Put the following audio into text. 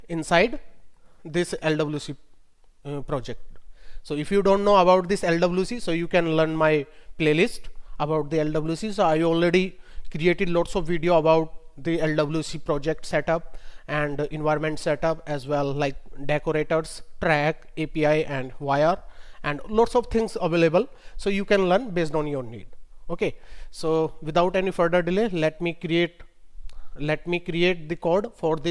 inside this LWC uh, project. So if you don't know about this LWC, so you can learn my playlist about the LWC. So I already created lots of video about the LWC project setup and environment setup as well like decorators, track, API and wire and lots of things available so you can learn based on your need okay so without any further delay let me create let me create the code for